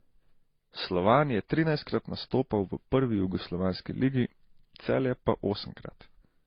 Slovan je trinajstkrat nastopal v prvi jugoslovanski ligi, Celje pa osemkrat.